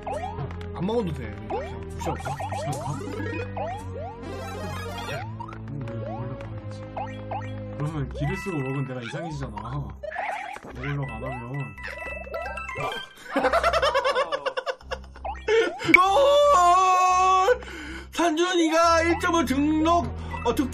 안 먹어도 돼. 그냥 굳이 그러면 기를 쓰고 먹은 내가 이상해지잖아. 먹으려안 하면. 고! 이선이가 1점을 등록 어,